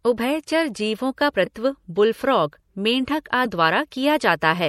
उभयचर जीवों का प्रतिनिधित्व बुलफ्रॉग, मेंढक द्वारा किया जाता है।